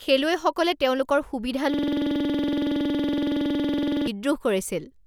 খেলুৱৈসকলে তেওঁলোকৰ সুবিধা বিদ্ৰোহ কৰিছিল।